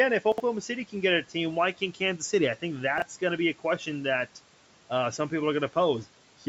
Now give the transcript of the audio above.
again, if Oklahoma City can get a team, why can't Kansas City? I think that's going to be a question that uh, some people are going to pose.